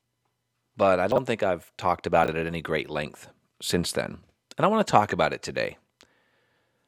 but I don't think I've talked about it at any great length since then. And I want to talk about it today